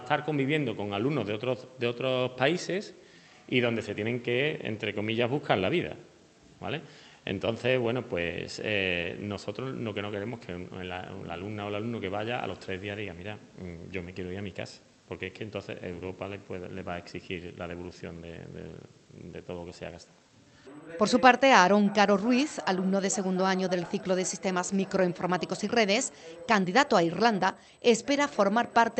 estar conviviendo con alumnos de otros, de otros países y donde se tienen que, entre comillas, buscar la vida. ¿vale? Entonces, bueno, pues eh, nosotros lo que no queremos que la, alumna o el alumno que vaya a los tres días diga, mira, mm, yo me quiero ir a mi casa, porque es que entonces Europa le, va a exigir la devolución de, todo lo que se ha gastado. Por su parte, aaron Caro Ruiz, alumno de segundo año del ciclo de sistemas microinformáticos y redes, candidato a Irlanda, espera formar parte